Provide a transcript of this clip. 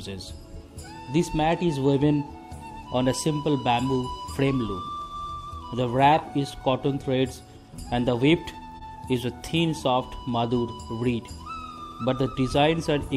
uses. This mat is woven on a simple bamboo frame loom. The warp is cotton threads and the weft is a thin soft madur reed but the designs are